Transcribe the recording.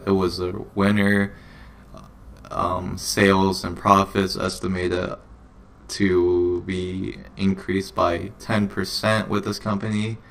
it was a winner. Um, sales and profits estimated to be increased by 10% with this company.